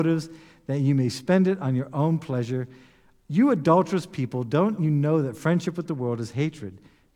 motives, that you may spend it on your own pleasure. You adulterous people, don't you know that friendship with the world is hatred